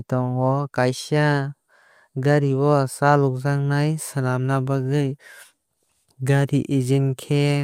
tongo kaaisa gari o chalokmanjaknai swlamna bagwi. Gari engine khe